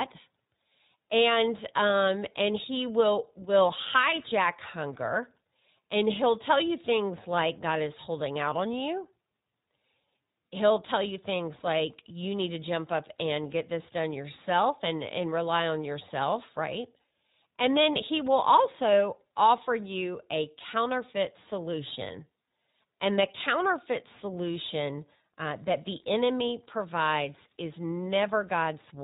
and um, and he will will hijack hunger and he'll tell you things like God is holding out on you. He'll tell you things like you need to jump up and get this done yourself and, and rely on yourself, right? And then he will also offer you a counterfeit solution. And the counterfeit solution uh, that the enemy provides is never God's